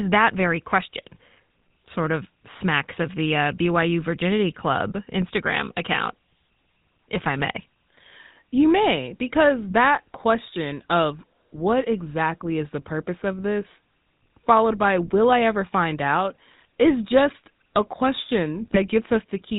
that very question. Sort of smacks of the uh, BYU Virginity Club Instagram account, if I may. You may, because that question of what exactly is the purpose of this, followed by will I ever find out, is just a question that gets us to keep